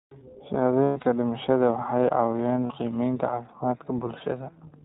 Shahaadooyinka dhimashada waxay caawiyaan qiimaynta caafimaadka bulshada.